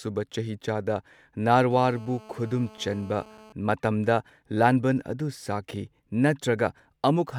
ꯁꯨꯕ ꯆꯍꯤꯆꯥꯗ ꯅꯥꯔꯋꯥꯔꯕꯨ ꯈꯨꯗꯨꯝ ꯆꯟꯕ ꯃꯇꯝꯗ ꯂꯥꯟꯕꯟ ꯑꯗꯨ ꯁꯥꯈꯤ ꯅꯠꯇ꯭ꯔꯒ ꯑꯃꯨꯛ